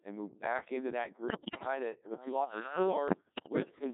and move back into that group tied it with two oh, losses, wow. or Lipscomb's